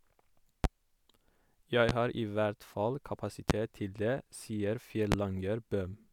Jeg har i hvert fall kapasitet til det, sier Fjellanger Bøhm.